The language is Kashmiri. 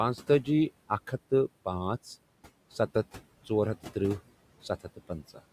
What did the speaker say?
پانژھ تٲجۍ، اکھ ہتھ تہٕ پانٛژھ ،ستتھ ،ژور ہتھ ترٕٛہ، ستھ ہتھ پنژہ۔